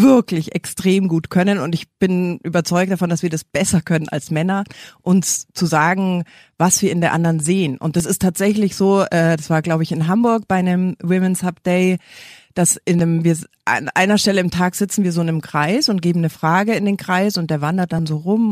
wirklich extrem gut können und ich bin überzeugt davon, dass wir das besser können als Männer, uns zu sagen, was wir in der anderen sehen. Und das ist tatsächlich so, äh, das war glaube ich in Hamburg bei einem Women's Hub Day, dass in einem, wir an einer Stelle im Tag sitzen wir so in einem Kreis und geben eine Frage in den Kreis und der wandert dann so rum